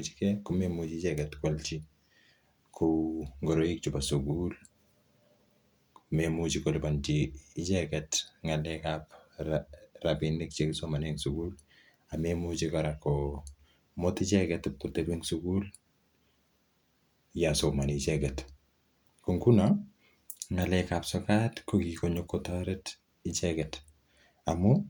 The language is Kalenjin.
komaimuchi ichget koalchi kou ngoroik chebo sugul. Maimuchi kolipan icheget ng'alekab rabinik che kisomanen sugul. Ago maimuchi kora komut ichegtee ib koteb sugul yon somani icheget. Ko nguno ng'alekab sokat kogikonyo kotoret ichget amun,